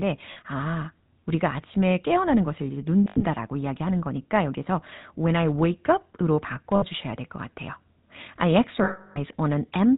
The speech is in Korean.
아, 우리가 아침에 깨어나는 것을 이제 눈 뜬다라고 이야기하는 거니까 여기서 when I wake up으로 바꿔주셔야 될 것 같아요. I exercise on an empty